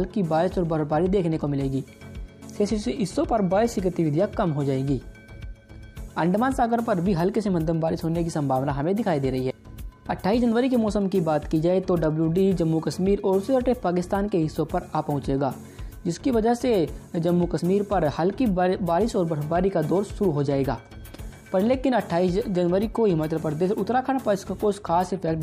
हल्की बारिश और बर्फबारी देखने को मिलेगी शेष हिस्सों पर बारिश की गतिविधियाँ कम हो जाएगी अंडमान सागर पर भी हल्के से मध्यम बारिश होने की संभावना हमें दिखाई दे रही है अट्ठाईस जनवरी के मौसम की बात की जाए तो डब्ल्यू जम्मू कश्मीर और उससे सटे पाकिस्तान के हिस्सों पर आ पहुंचेगा जिसकी वजह से जम्मू कश्मीर पर हल्की बारिश और बर्फबारी का दौर शुरू हो जाएगा पर लेकिन 28 जनवरी को हिमाचल प्रदेश और उत्तराखंड पर इसका कोई खास इफेक्ट